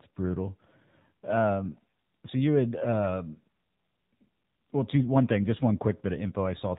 brutal. Um, so you had, uh, well, two, one thing, just one quick bit of info I saw